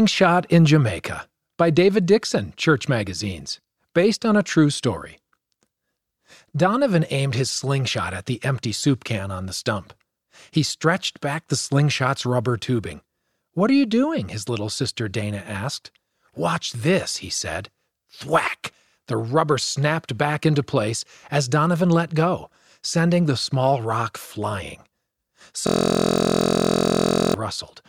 Slingshot in Jamaica by David Dixon, Church Magazines, based on a true story. Donovan aimed his slingshot at the empty soup can on the stump. He stretched back the slingshot's rubber tubing. What are you doing? his little sister Dana asked. Watch this, he said. Thwack! The rubber snapped back into place as Donovan let go, sending the small rock flying. Some rustled